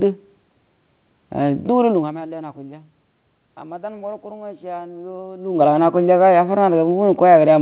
ndugudo luhgə hamai alliyana akulga amma dagoro kuru ashe an migau lugu ngilaga yafuruanə bumburum kuyaga re